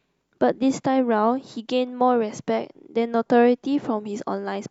but this time round he gained more respect than notoriety from his online